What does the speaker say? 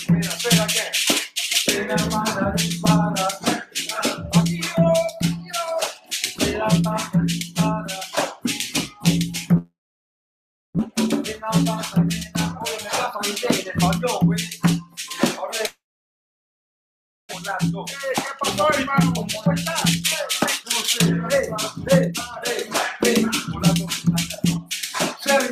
¿qué